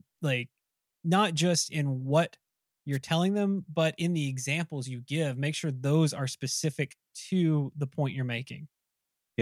like not just in what you're telling them, but in the examples you give, make sure those are specific to the point you're making.